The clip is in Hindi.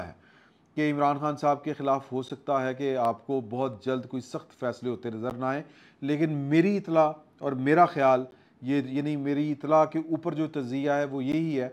है कि इमरान खान साहब के ख़िलाफ़ हो सकता है कि आपको बहुत जल्द कोई सख्त फैसले होते नज़र ना आए लेकिन मेरी इतला और मेरा ख्याल ये यानी मेरी इतला के ऊपर जो तजिया है वो यही है